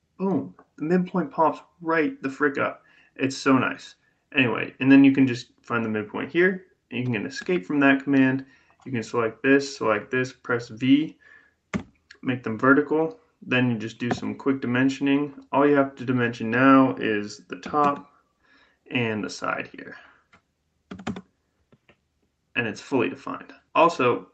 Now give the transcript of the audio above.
Boom. The midpoint pops right the frick up. It's so nice. Anyway, and then you can just find the midpoint here, you can escape from that command. You can select this, select this, press V, make them vertical. Then you just do some quick dimensioning. All you have to dimension now is the top, and the side here. And it's fully defined. Also,